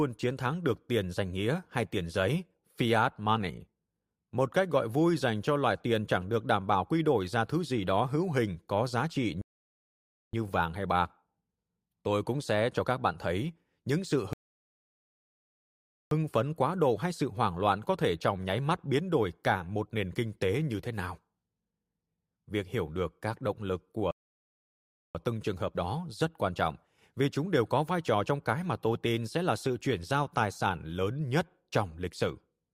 luôn chiến thắng được tiền danh nghĩa hay tiền giấy, fiat money. Một cách gọi vui dành cho loại tiền chẳng được đảm bảo quy đổi ra thứ gì đó hữu hình có giá trị như vàng hay bạc. Tôi cũng sẽ cho các bạn thấy những sự hưng phấn quá độ hay sự hoảng loạn có thể trong nháy mắt biến đổi cả một nền kinh tế như thế nào. Việc hiểu được các động lực của từng trường hợp đó rất quan trọng – vì chúng đều có vai trò trong cái mà tôi tin sẽ là sự chuyển giao tài sản lớn nhất trong lịch sử.